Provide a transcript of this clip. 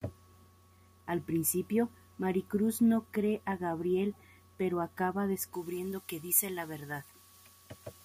Al principio, Maricruz no cree a Gabriel pero acaba descubriendo que dice la verdad.